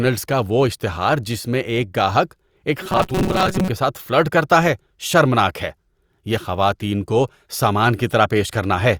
Donald's کا وہ اشتہار جس میں ایک گاہک ایک خاتون ملازم کے ساتھ فلرٹ کرتا ہے شرمناک ہے، یہ خواتین کو سامان کی طرح پیش کرنا ہے‏۔